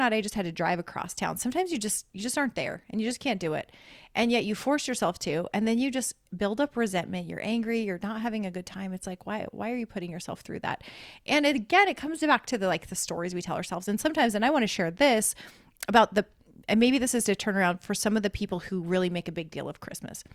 not I just had to drive across town, sometimes you just you just aren't there and you just can't do it, and yet you force yourself to, and then you just build up resentment. You're angry. You're not having a good time. It's like why why are you putting yourself through that? And again, it comes back to the like the stories we tell ourselves, and sometimes, and I want to share this about the and maybe this is to turn around for some of the people who really make a big deal of Christmas,